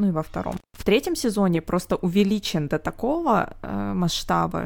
ну и во втором. третьем сезоне просто увеличен до такого э, масштаба,